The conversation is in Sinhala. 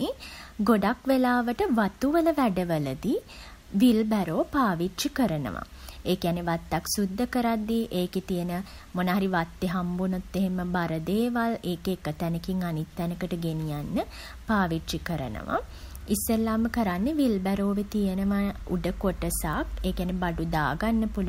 ගොඩක් වෙලාවට වතු වල වැඩවලදී විල් බැරෝ පාවිච්චි කරනවා. ඒ කියන්නේ වත්තක් සුද්ද කරද්දී, ඒකෙ තියෙන මොනා හරි වත්තේ හම්බුනොත් එහෙම බර දේවල්, ඒක එක තැනකින් අනිත් තැනකට ගෙනියන්න පාවිච්චි කරනවා. ඉස්සෙල්ලම කරන්නේ විල්බැරෝවෙ තියෙනවා උඩ කොටසක්. ඒ කියන්නෙ බඩු දාගන්න